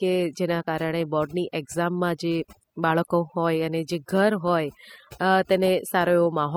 કે જેના કારણે બોર્ડની એક્ઝામમાં જે બાળકો હોય અને જે ઘર હોય તેને સારો એવો